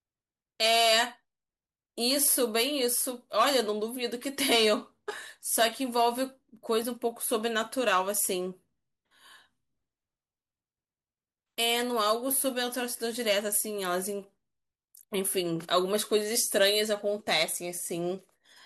é Isso, bem isso. Olha, não duvido que tenham. Só que envolve coisa um pouco sobrenatural, assim. É, não algo sobrenatural a atrocidade direta, assim. Elas, en- enfim, algumas coisas estranhas acontecem, assim.